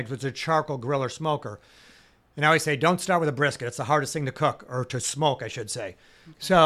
eggs, which are a charcoal grill or smoker. And I always say, don't start with a brisket. It's the hardest thing to cook or to smoke, I should say. So